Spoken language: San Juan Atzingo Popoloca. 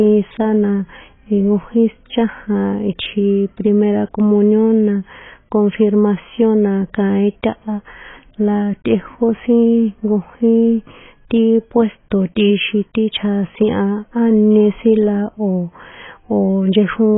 misa na, nkojín chájan itji primera comunión na kofirmació na kaín táha la tꞌejó sin nkojín ti puesto tꞌixin ti chjasin a, á nie sin la o̱, o nchexroan